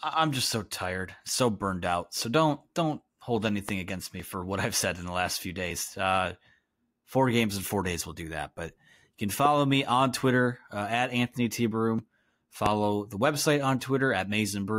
I'm just so tired, so burned out. So don't don't hold anything against me for what I've said in the last few days. Uh, four games in four days will do that. But you can follow me on Twitter uh, at Anthony T. Broom. Follow the website on Twitter at Maize n